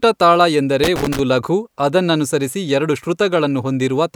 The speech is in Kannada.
ತಾಳ ಎಂದರೆ ಒಂದು ಲಘು, ಅದನ್ನನುಸರಿಸಿ ಎರಡು ಶ್ರುತಗಳನ್ನು ಹೊಂದಿರುವ